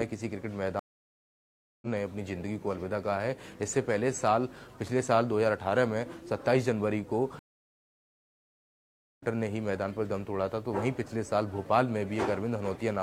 में किसी क्रिकेट मैदान ने अपनी ज़िंदगी को अलविदा कहा है इससे पहले साल पिछले साल दो में सत्ताईस जनवरी को क्रिकेटर ने ही मैदान पर दम तोड़ा था तो वहीं पिछले साल भोपाल में भी एक अरविंद हनौतिया